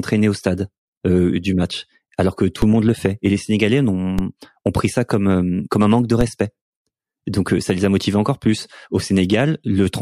s'entraîner au stade du match alors que tout le monde le fait et les Sénégalais ont, pris ça comme comme un manque de respect donc ça les a motivés encore plus au Sénégal le